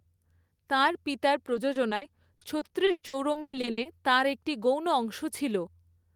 তাঁর পিতার প্রযোজনায় ছত্তিরিশ চৌরঙ্গী লেনে তার একটি গৌণ অংশ ছিল।